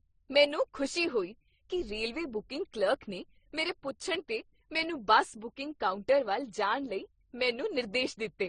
ਮੈਨੂੰ ਖੁਸ਼ੀ ਹੋਈ ਕਿ ਰੇਲਵੇ ਬੁਕਿੰਗ ਕਲਰਕ ਨੇ ਮੇਰੇ ਪੁੱਛਣ 'ਤੇ ਮੈਨੂੰ ਬੱਸ ਬੁਕਿੰਗ ਕਾਊਂਟਰ ਵੱਲ ਜਾਣ ਲਈ ਮੈਨੂੰ ਨਿਰਦੇਸ਼ ਦਿੱਤੇ।